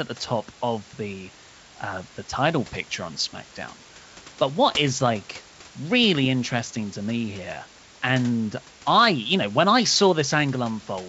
at the top of the uh, the title picture on SmackDown. But what is like really interesting to me here, and I, you know, when I saw this angle unfold,